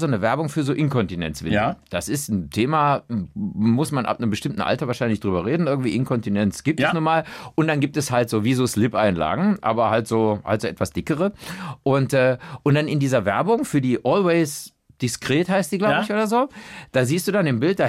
so eine Werbung für so Inkontinenzwindeln. Ja. Das ist ein Thema, muss man ab einem bestimmten Alter wahrscheinlich drüber reden. Irgendwie Inkontinenz gibt ja. es nun mal. Und dann gibt es halt so wie so Slip-Einlagen, aber halt so, halt so etwas dickere. Und, äh, und dann in dieser Werbung für die Always Diskret heißt die, glaube ja. ich, oder so. Da siehst du dann im Bild, da